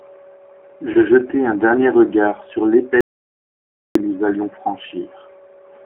Je jetai un dernier regard sur l’épaisse nous allions franchir.